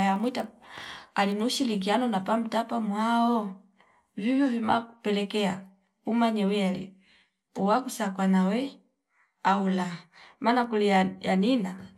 mwita alinu shilikiano napamtapa muwao vivyo vima kupeleka umanya wiali uwagusa kwanawe au laa maana kulia yali yanina